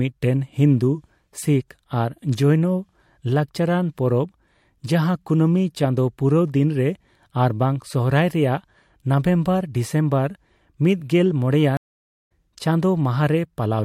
ᱢᱤᱫᱴᱮᱱ ᱦᱤᱱᱫᱩ, ᱥᱤᱠᱷ ᱟᱨ ᱡᱚᱭᱱᱚ ᱞᱟᱠᱪᱟᱨᱟᱱ ᱯᱚᱨᱚᱵᱽ, ᱡᱟᱦᱟᱸ ᱠᱩᱱᱟᱹᱢᱤ ᱪᱟᱸᱫᱳ ᱯᱩᱨᱟᱹᱣ ᱫᱤᱱ ᱨᱮ ᱟᱨᱵᱟᱝ ᱥᱚᱦᱨᱟᱭ ᱨᱮᱭᱟᱜ ᱱᱚᱵᱷᱮᱢᱵᱚᱨᱼᱰᱤᱥᱮᱢᱵᱚᱨ ᱢᱤᱫᱜᱮᱞ ᱢᱚᱬᱮᱭᱟᱱ ᱪᱟᱸᱫᱚ ᱢᱟᱦᱟᱨᱮ ᱯᱟᱞᱟᱣ